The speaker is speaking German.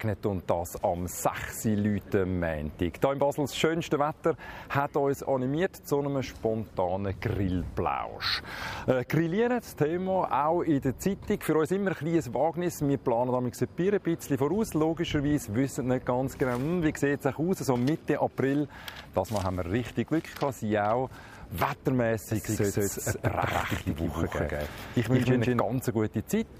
geregnet und das am 6. Leute Montag. Hier in Basel das schönste Wetter hat uns animiert zu einem spontanen Grillplausch. Äh, grillieren, das Thema auch in der Zeitung, für uns immer ein kleines Wagnis. Wir planen damit ein Bier ein bisschen voraus, logischerweise wissen wir nicht ganz genau, wie sieht es aus, so also Mitte April. Das Mal haben wir richtig Glück gehabt. Sie auch. Wettermäßig soll es eine prächtige Woche geben. Ich wünsche Ihnen eine ganz gute Zeit